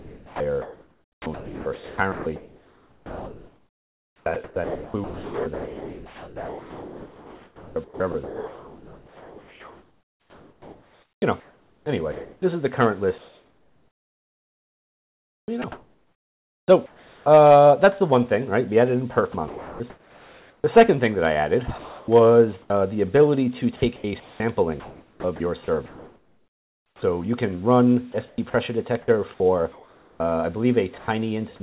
the entire known universe. And apparently, um, that that includes whatever the aliens from Battlefield Earth are, or wherever they're from. I'm not entirely sure, uh, but you know. Anyway, this is the current list. Let me know? So uh, that's the one thing, right? We added in perfmon counters. The second thing that I added was uh, the ability to take a sampling of your server. So you can run SP pressure detector for uh, I believe a tiny int